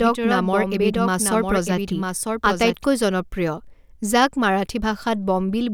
ভিতৰত ব'ম্বে ডক নামৰ এবিধ মাছৰ প্ৰজাতি আটাইতকৈ জনপ্ৰিয়, যাক মাৰাঠী ভাষাত বম্বিল